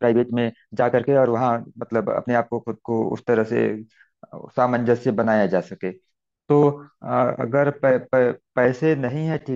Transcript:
private में जा करके और वहाँ मतलब अपने आप को खुद को उस तरह से सामंजस्य बनाया जा सके तो आ, अगर प, प, पैसे नहीं है ठीक